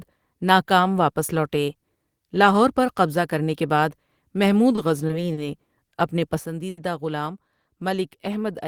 ناکام واپس لوٹے لاہور پر قبضہ کرنے کے بعد محمود غزنوی نے اپنے پسندیدہ غلام ملک احمد ایاز کو